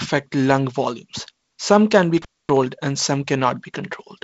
affect lung volumes; some can be controlled and some cannot be controlled.